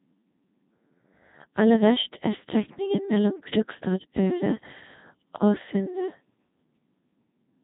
Aller verst er strekningen mellom Krokstadøra og Sunde.